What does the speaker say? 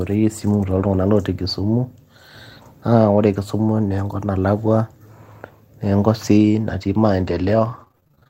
tenkoitoi esimu too ltung'anak lotii kisumu naa ore kisumu naa enkop nalakua neenkop sii natii maendeleo